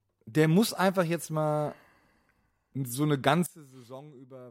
der muss einfach jetzt mal so eine ganze Saison über